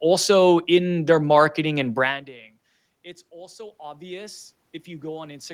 also in their marketing and branding it's also obvious if you go on Instagram,